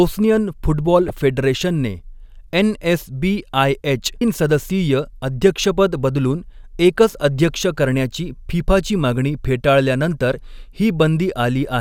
Bosnian football फेडरेशनने NSBIH. तीन सदस्यीय अध्यक्षपद बदलून एकच अध्यक्ष करण्याची फिफाची मागणी फेटाळल्यानंतर ही बंदी आली